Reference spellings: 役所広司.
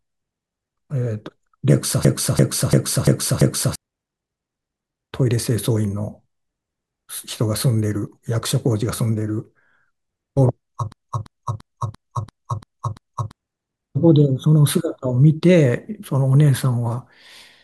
えーと、レクサトイレ清掃員の人が住んでる、役所工事が住んでるアパそこでその姿を見て、そのお姉さんは、